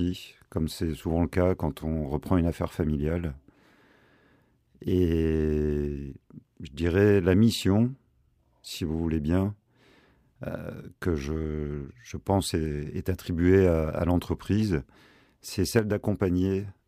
aussi, comme c'est souvent le cas quand on reprend une affaire familiale. Et je dirais la mission, si vous voulez bien, euh, que je, je pense est, attribuée à, l'entreprise, c'est celle d'accompagner